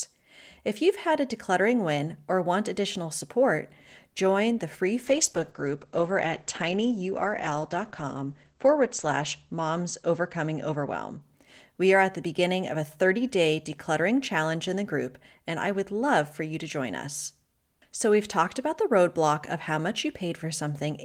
If you've had a decluttering win or want additional support, join the free Facebook group over at tinyurl.com forward slash moms overcoming overwhelm. We are at the beginning of a 30 day decluttering challenge in the group, and I would love for you to join us. So, we've talked about the roadblock of how much you paid for something